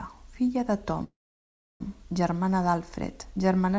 filla de Tom, germana d'Alfred,